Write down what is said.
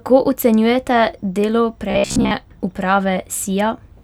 Kako ocenjujete delo prejšnje uprave Sija?